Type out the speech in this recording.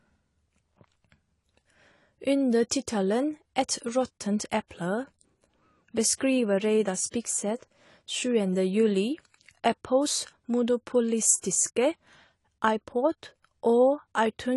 Under tittelen «Et råttent eple» beskriver Reidar Spigseth 7. juli Apples monopolistiske iPod- og